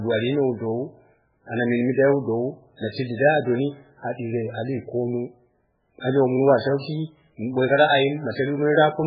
guwarmi wu dowu, ana minmi dai wu do wo, ta tv dai doni a ɗiuri alii koomu, ɓanje win mun wa shauki, mɨn ɓoi kara ayim ma teere dumoi raap kur